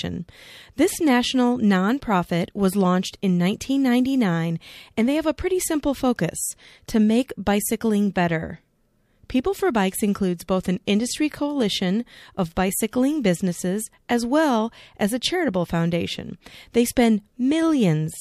This national nonprofit was launched in 1999, and they have a pretty simple focus to make bicycling better. People for Bikes includes both an industry coalition of bicycling businesses as well as a charitable foundation. They spend millions